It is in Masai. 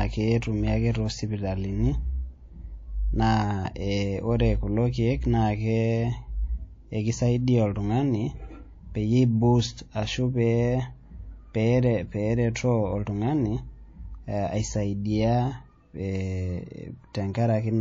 ketumi ake tosipitalini, naa ore kulo keek naake ekisaidia oltung'ani, peyie i boost ashu pee peretoo oltung'ani, aisaidia tenkaraki